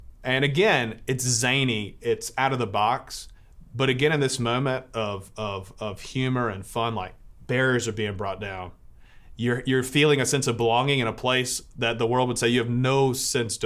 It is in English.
and again, it's zany, it's out of the box. But again, in this moment of, of, of humor and fun, like barriers are being brought down. You're, you're feeling a sense of belonging in a place that the world would say you have no sense to